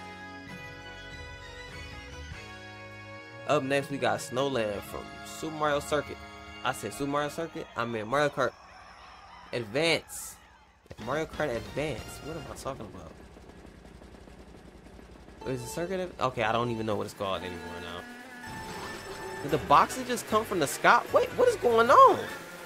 Up next, we got Snowland from Super Mario Circuit. I said Super Mario Circuit. I mean Mario Kart Advance. Mario Kart Advance. What am I talking about? Is it circuit? Okay, I don't even know what it's called anymore now. Did the boxes just come from the sky? Wait, what is going on?